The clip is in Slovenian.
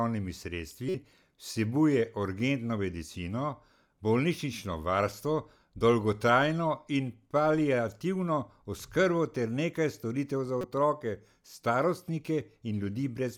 javnimi sredstvi, vsebuje urgentno medicino, bolnišnično varstvo, dolgotrajno in paliativno oskrbo ter nekaj storitev za otroke, starostnike in ljudi brez